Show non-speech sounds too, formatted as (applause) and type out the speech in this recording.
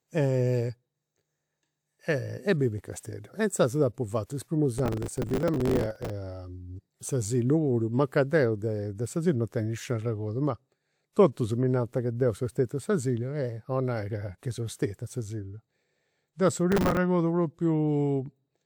e (hesitation) e bivi in Casteddu. Inzaras deu apu fatu is primus annus de sa vida mia (hesitation) a s'asilu puru, mancai deu de s'asilu non tengiu nisciunu arregodu, ma totus mi nant che deu seu (unintelligible) a s'asilu, oi nai ca seu stetiu. Deu su primu arregodu propriu